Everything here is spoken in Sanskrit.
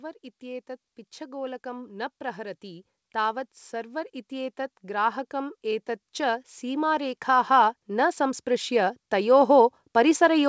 इत्येतत् पिच्छगोलकं न प्रहरति तावत् सर्वर् इत्येतत् ग्राहकम् एतत् च सीमारेखाः न संस्पृश्य तयोः परिसरयोः